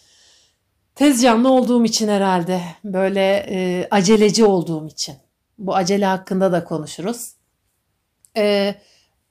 Tez canlı olduğum için herhalde. Böyle e, aceleci olduğum için. Bu acele hakkında da konuşuruz. E,